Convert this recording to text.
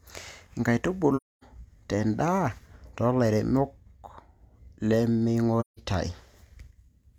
Nkaitubulu te ndaa too lairemok lemeingoritae.